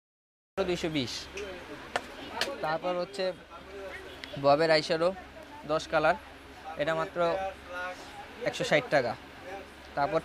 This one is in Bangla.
দুইশো বিশ তারপর হচ্ছে ববের আইসারও দশ কালার এটা মাত্র একশো ষাট টাকা তারপর